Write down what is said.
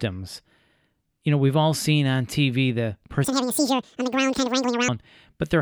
symptoms? You know, we've all seen on TV the person having a seizure on the ground, kind of wrangling around, but there